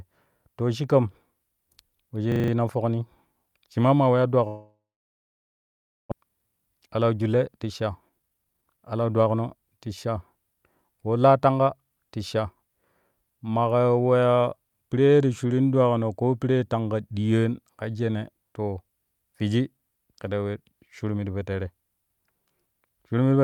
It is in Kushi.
to shi kam wesshina fokni shi ma maa weya dwakuno alau julle ti sha alau dwakuno ti sha ko laa tanga ti sha maka weya piree ti shurun dwakuno ko piree tanga diyoon ka jeene to fwiji ke ta we shurmi ti po tere, shurmi ti po